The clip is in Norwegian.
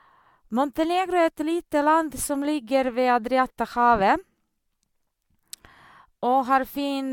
Montenegro er et lite land som ligger ved Adriaterhavet og har fin